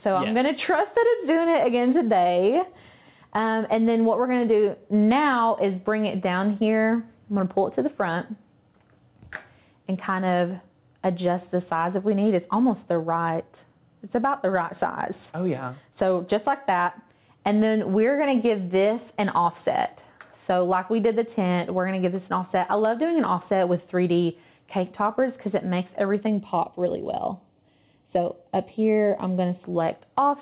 So yes. I'm going to trust that it's doing it again today. Um, and then what we're going to do now is bring it down here. I'm going to pull it to the front and kind of adjust the size if we need. It's almost the right, it's about the right size. Oh yeah. So just like that. And then we're gonna give this an offset. So like we did the tent, we're gonna give this an offset. I love doing an offset with 3D cake toppers because it makes everything pop really well. So up here, I'm gonna select